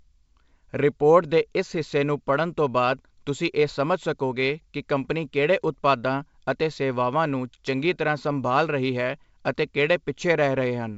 report ਦੇ ਇਸ ਹਿੱਸੇ ਨੂੰ ਪੜ੍ਹਨ ਤੋਂ ਬਾਅਦ, ਤੁਸੀਂ ਇਹ ਸਮਝ ਸਕੋਗੇ ਕਿ ਕੰਪਨੀ ਕਿਹੜੇ ਉਤਪਾਦਾਂ ਅਤੇ ਸੇਵਾਵਾਂ ਨੂੰ ਚੰਗੀ ਤਰ੍ਹਾਂ ਸੰਭਾਲ ਰਹੀ ਹੈ ਅਤੇ ਕਿਹੜੇ ਪਿੱਛੇ ਰਹਿ ਰਹੇ ਹਨI